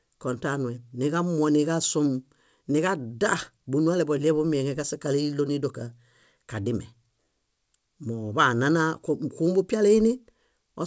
kõtanuem, niġamuo niġasum, niġadda búnuale bolie buñieŋe kásakaleulo nídokaa kadime. Móo oḃana kumbupiale inin